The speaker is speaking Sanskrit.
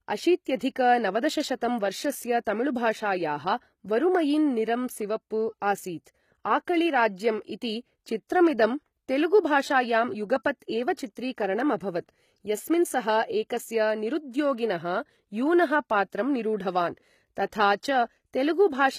अशीत्यधिक नवदशशतं वर्षस्य तमिळुभाषायाः वरुमैयिन् निरम् सिवप्पु आसीत्, आकळि राज्यम् इति चित्रमिदं तेलुगुभाषायां युगपत् एव चित्रीकरणम् अभवत्, यस्मिन् सः एकस्य निरुद्योगिनः यूनः पात्रं निरूढवान् तथा च तेलुगुभाषायां